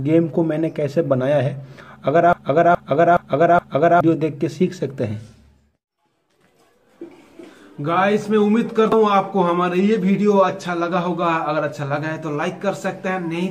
game को मैंने कैसे बनाया है अगर आप वीडियो देख के सीख सकते हैं गाइस मैं उम्मीद करता हूँ आपको हमारा ये वीडियो अच्छा लगा होगा अगर अच्छा लगा है तो लाइक कर सकते हैं नहीं